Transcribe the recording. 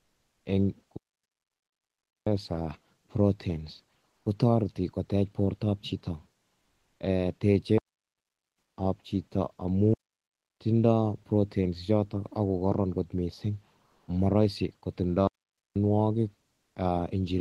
eng' kingeresa proteins. Kotoreti kotech bortob chito amu tindoi proteins chotok ago kararan kot missing. Ma rahisi kotindoi mwaynwogik um